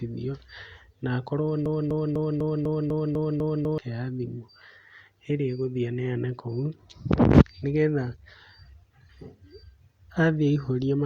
Na akorwo yake ya thimũ ĩrĩa egũthiĩ aneane kũu, nĩgetha athiĩ aihũria